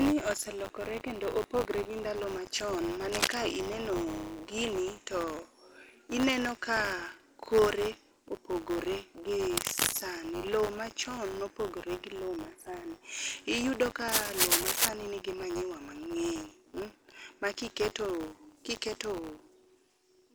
ose lokore kendo opogore gi ndalo machon mane ka ineno gini to ineno ka kore opogore gi sani. Lowo machon ne opogore gi lowo masani. Iyudo ka lowo masani nigi manyiwa mang'eny ma kiketo, kiketo